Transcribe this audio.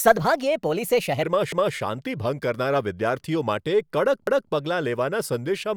સદભાગ્યે, પોલીસે શહેરમાં શાંતિ ભંગ કરનારા વિદ્યાર્થીઓ માટે કડક પગલાં લેવાના સંદેશા